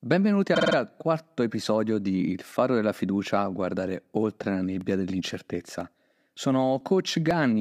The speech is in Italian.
Benvenuti al quarto episodio di Il faro della fiducia a guardare oltre la nebbia dell'incertezza. Sono Coach Ganni,